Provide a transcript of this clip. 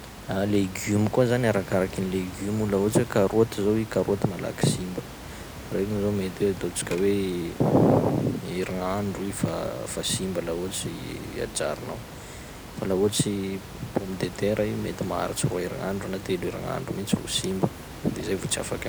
Legiomo koa zany arakaraky ny legiomo io laha ohatsy hoe karaoty zao i, karaoty malaky simba, regny zao mety hoe ataontsika hoe herignandro i fa- fa simba laha ohatsy ajarinao, fa laha ohatsy pomme de terre i mety maharitsy roa herignandro na telo herignandro mihitsy vao simba, de zay vao tsy afaky